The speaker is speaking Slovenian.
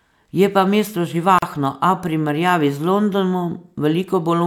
Je pa mesto živahno, a v primerjavi z Londonom veliko bolj